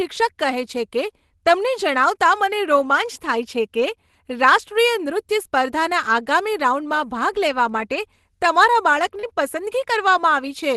શિક્ષક કહે છે કે, તમને જણાવતાં મને રોમાંચ થાય છે કે રાષ્ટ્રીય નૃત્ય સ્પર્ધાના આગામી રાઉન્ડમાં ભાગ લેવા માટે તમારા બાળકની પસંદગી કરવામાં આવી છે.